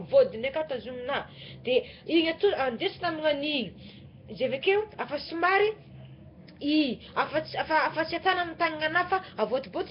vodigny aka tazomigna de igny ato andesigna magnagn'igny izy avakeo efa somary i afa tsy ataona amy tananana fa avodiboditra